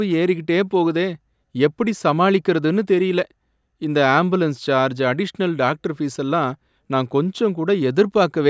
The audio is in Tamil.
ஏறிக்கிட்டே போகுதே! எப்படி சமாளிக்கறதுனு தெரியல. இந்த ஆம்புலன்ஸ் சார்ஜ், அடிஷனல் டாக்டர் ஃபீசெல்லாம் நான் கொஞ்சம் கூட எதிர்பார்க்கவே